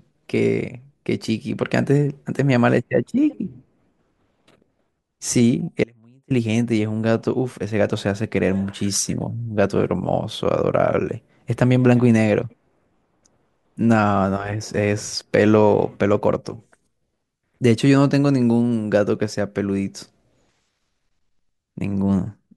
que, que Chiqui, porque antes, antes mi mamá le decía Chiqui. Sí, él inteligente y es un gato, uff ese gato se hace querer muchísimo. Un gato hermoso, adorable. Es también blanco y negro. No, no, es, es pelo, pelo corto. De hecho, yo no tengo ningún gato que sea peludito. Ninguno.